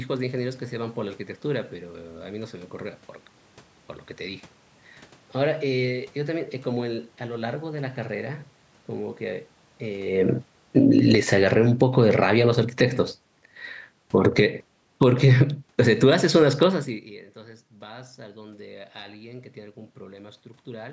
hijos de ingenieros que se van por la arquitectura, pero eh, a mí no se me ocurre por, por lo que te dije. Ahora, eh, yo también, eh, como el, a lo largo de la carrera, como que eh, les agarré un poco de rabia a los arquitectos. Porque, porque, o sea, tú haces unas cosas y, y entonces vas a donde alguien que tiene algún problema estructural